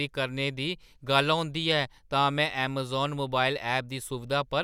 करने दी गल्ल औंदी ऐ तां में ऐमज़ान मोबाइल ऐप दी सुविधा पर